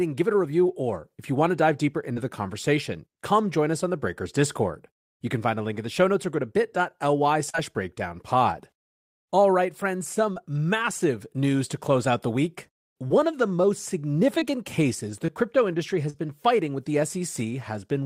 give it a review, or if you want to dive deeper into the conversation, come join us on the Breakers Discord. You can find a link in the show notes or go to bit.ly slash breakdown pod. All right, friends, some massive news to close out the week. One of the most significant cases the crypto industry has been fighting with the SEC has been